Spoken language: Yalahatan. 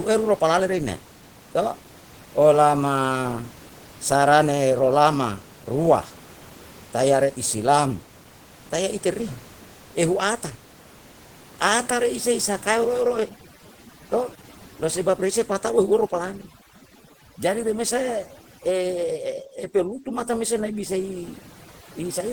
eru ropalare reine o lama. sarane rolama rua tayare isilam taya i terima, ehu ata. Atare ise isakai roeroe lo sebab rise patau ohuoru palale. Jadi remesa ye pelutu mata mesa nai bisai i saire,